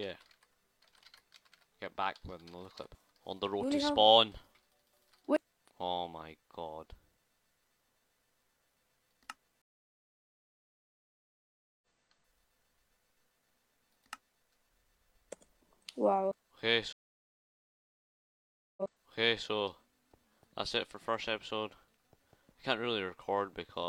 yeah. Get back with another clip. On the road to spawn. Wait. Oh my god. Wow. Okay, so that's it for first episode. I can't really record because,